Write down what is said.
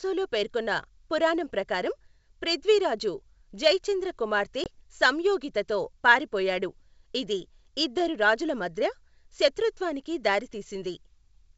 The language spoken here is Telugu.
రాసోలో పేర్కొన్న పురాణం ప్రకారం, ప్రిథ్విరాజు జైచంద్ర కుమార్తె సంయోగితతో పారిపోయాడు, ఇది ఇద్దరు రాజుల మధ్య శత్రుత్వానికి దారితీసింది.